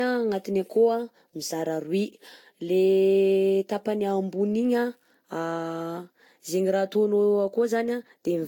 agnatiny akao a mizara roy: le tapany ambony igny a zegny raha ataonao akao zany a de